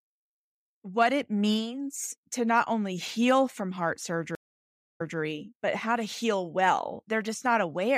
what it means to not only heal from heart surgery, but how to heal well. They're just not aware.